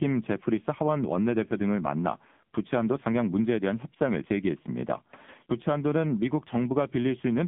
제프리스 하원 원내대표 등을 만나 부채한도 상향 문제에 대한 협상을 제기했습니다. 부채한도는 미국 정부가 빌릴 수 있는